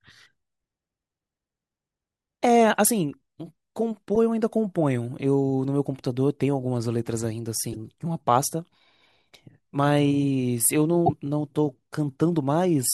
É, assim, compor eu ainda componho. Eu, no meu computador, tenho algumas letras ainda, assim, de uma pasta, mas eu não, não tô cantando mais,